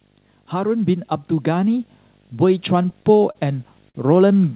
Harun Bin Abdul Ghani Boey Chuan Poh and Roland Goh